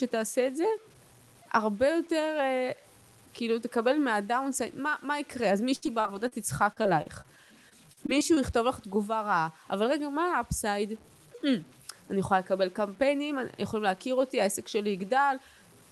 שתעשה את זה, הרבה יותר, אה, כאילו תקבל מהדאונסייד, מה, מה יקרה? אז מישהי בעבודה תצחק עלייך. מישהו יכתוב לך תגובה רעה, אבל רגע, מה האפסייד? אני יכולה לקבל קמפיינים, יכולים להכיר אותי, העסק שלי יגדל,